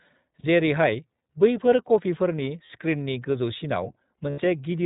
जेरैहाय बैफोर कफिफोरनि स्क्रिननि गोजौसिनाव मोनसे गिदिर